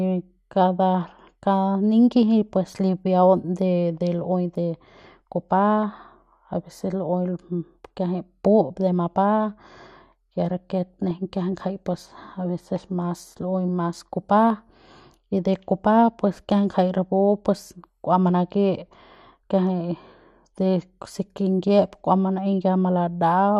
ngjay cada ka ninyiji pues libiaun de de de lu'uey de kupa abecés lu'uey kiajay pup de mapba ya raket nejeiñ kiajay ngaik pus abecés mas lu'uey mas kupa y de kupa pus kiajay ngjai rapu pues kua manake kiajay de se kimyiep kua mana'ey ya malada